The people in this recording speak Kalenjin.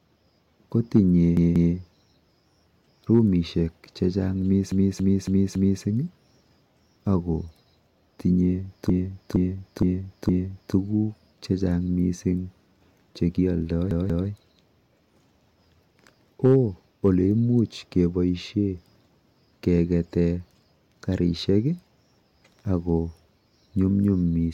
kotinye rumishek chechang mising akotinye tuguk chechang mising chekialdoi. Oo oleimuch keboishe kekete kerishek ako nyumnyum